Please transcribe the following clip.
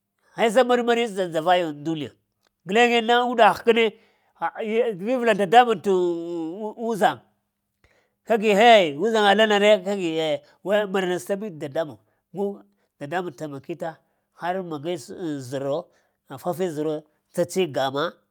hesa marmariyu nda sa dzava yan duniya, guleŋ na unda həkəne, vivəla dadamuŋ? Uzaŋ kagi hey uzaŋa ɗa na re hey kagi eh ga mara nasta mi t’ dada muŋ gu gu dadamuŋ tama ki ta har magi en zəro na fafi zəro, tsatsi gamma